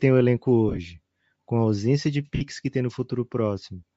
tem o elenco hoje, com a ausência de picks que tem no futuro próximo,